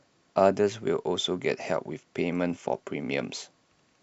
others will also get help with payment for premiums